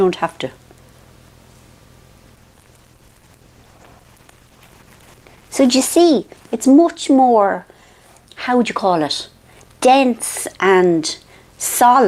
don't have to. So do you see, it's much more, how would you call it, dense and solid.